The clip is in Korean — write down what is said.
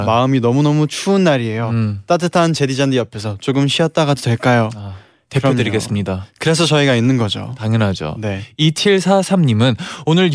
마음이 너무너무 추운 날이에요. 음. 따뜻한 제디잔디 옆에서 조금 쉬었다 가도 될까요? 아. 대표드리겠습니다. 그래서 저희가 있는 거죠. 당연하죠. 네. 2743님은 오늘